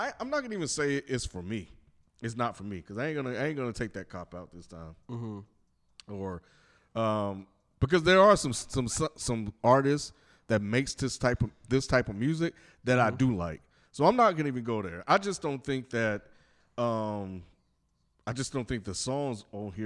am not gonna even say it's for me. It's not for me because I ain't gonna I ain't gonna take that cop out this time. Mm-hmm. Or um, because there are some some some artists that makes this type of this type of music that mm-hmm. I do like. So I'm not gonna even go there. I just don't think that um, I just don't think the songs on here